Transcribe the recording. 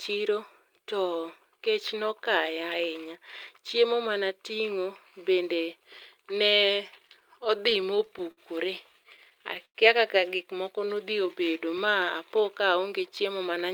chiro, to kech nokaya ahinya, chiemo manating'o bende ne odhi mopukore ,akia kaka gik moko nodhi obedo ma apoka aonge chiemo manyalo